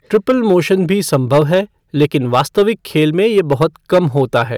Triple motion भी संभव है, लेकिन वास्तविक खेल में ये बहुत कम होता है।